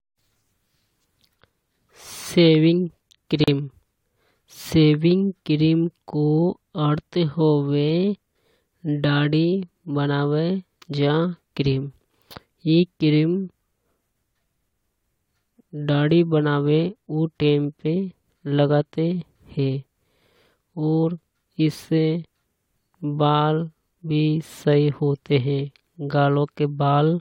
Saving cream shaving cream को अर्थ होवे दाढ़ी बनावे जा क्रीम। ई क्रीम दाढ़ी बनावे उ टेम पे लगाते हे। और इससे बाल भी सही होते है। गालों के बाल